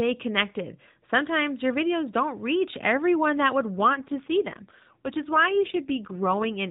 stay connected. Sometimes your videos don't reach everyone that would want to see them, which is why you should be growing an